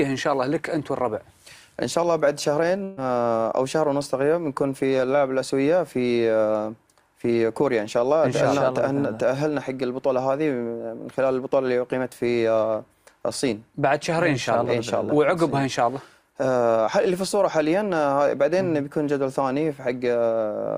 ان شاء الله لك انت والربع ان شاء الله بعد شهرين آه، او شهر ونص تقريبا بنكون في اللعب الاسيويه في آه، في كوريا ان شاء الله, إن شاء الله تأهلنا, تاهلنا حق البطوله هذه من خلال البطوله اللي اقيمت في الصين بعد شهرين ان شاء الله ان شاء الله وعقبها ان شاء الله آه، اللي في الصوره حاليا آه، بعدين بيكون جدول ثاني في حق آه،